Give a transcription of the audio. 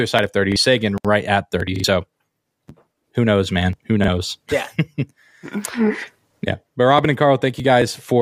side of thirty, Seguin right at thirty. So who knows, man? Who knows? Yeah. yeah. But Robyn and Carl, thank you guys for